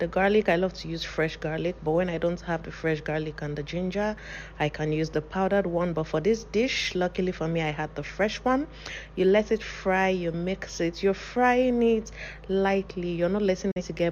the garlic i love to use fresh garlic but when i don't have the fresh garlic and the ginger i can use the powdered one but for this dish luckily for me i had the fresh one you let it fry you mix it you're frying it lightly you're not letting it get